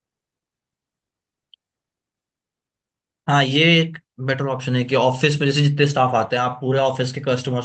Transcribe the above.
हाँ ये एक बेटर ऑप्शन है कि ऑफिस में जैसे जितने स्टाफ आते हैं आप पूरे ऑफिस के कस्टमर्स